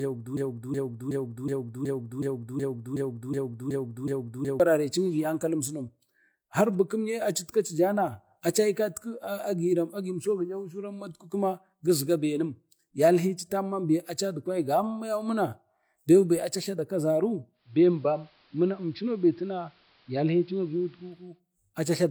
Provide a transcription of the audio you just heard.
barari nagi ankalim sumom, har bikem yee aciy kwai agin soramma kuma gizga benum, acai tammanici vadkwai gamma yau mina bew-be acu jladu a kazaru ben-bam muna chino be tana yalheci a kazari ben-bam emcuna yalcitku aci jla